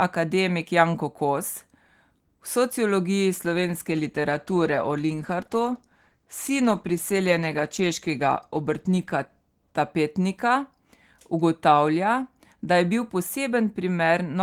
akademik Janko Kos v Sociologiji slovenske literature o Linhartu, sinu priseljenega češkega obrtnika tapetnika, ugotavlja, da je bil poseben primer